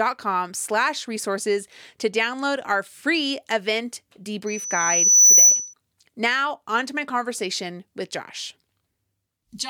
slash resources to download our free event debrief guide today. Now on to my conversation with Josh.